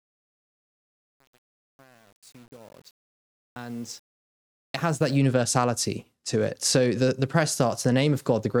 Mm. It's a general kind of prayer to God. And it has that universality to it. So the, the prayer starts, in the name of God, the